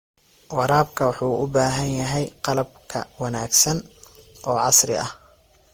Waraabka wuxuu u baahan yahay qalab ka wanaagsan oo casri ah.